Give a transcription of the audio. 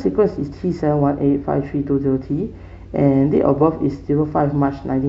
sequence is T seven one eight five three two zero T and date of birth is zero five March nineteen